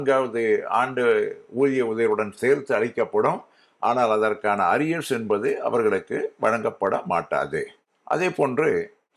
நான்காவது ஆண்டு ஊதிய உதவியுடன் சேர்த்து அளிக்கப்படும் ஆனால் அதற்கான அரியர்ஸ் என்பது அவர்களுக்கு வழங்கப்பட மாட்டாது அதே போன்று